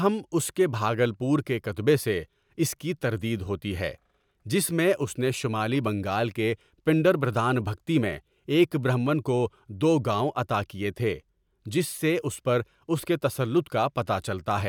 اس کے بھاگلپور کےکتبے سےاس کی تردید ہوتی ہے، جس میں اس نے شمالی بنگال کے پنڈربردھانبھکتی میں ایک برہمن کو دو گاؤں عطا کیے تھے، جس سے اس پر اس کےتسلط کاپتہ چلتا